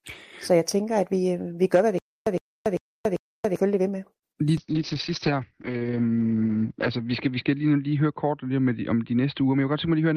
Så jeg tænker, at vi, øh, vi gør, hvad vi selvfølgelig ved med. Lige, lige til sidst her, øhm, altså vi skal, vi skal lige, lige høre kort lige om, de, om de næste uger, men jeg vil godt tænke mig lige høre en